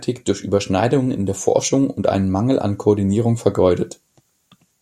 durch Überschneidungen in der Forschung und einen Mangel an Koordinierung vergeudet.